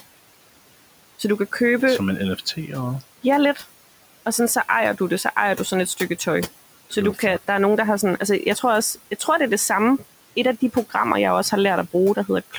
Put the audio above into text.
Så du kan købe... Som en NFT eller Ja, lidt. Og sådan, så ejer du det. Så ejer du sådan et stykke tøj. Så du kan, der er nogen, der har sådan... Altså, jeg tror også, jeg tror, det er det samme. Et af de programmer, jeg også har lært at bruge, der hedder